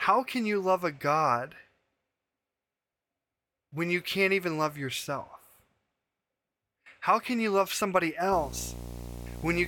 how can you love a God when you can't even love yourself? How can you love somebody else when you